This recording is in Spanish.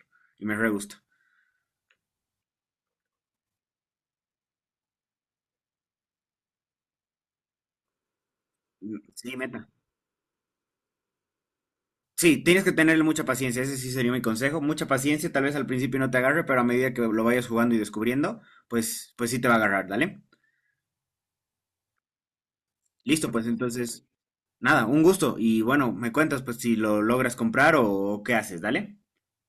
Y me re gusta. Mm, Sí, meta. Sí, tienes que tenerle mucha paciencia. Ese sí sería mi consejo. Mucha paciencia. Tal vez al principio no te agarre, pero a medida que lo vayas jugando y descubriendo, pues, pues sí te va a agarrar, ¿dale? Listo, pues entonces, nada, un gusto. Y bueno, me cuentas pues si lo logras comprar o, o qué haces, ¿dale?